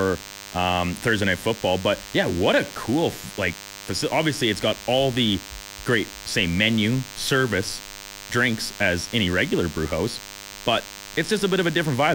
um, Thursday Night Football. But yeah, what a cool like. Obviously, it's got all the great same menu, service, drinks as any regular brew house, but it's just a bit of a different vibe.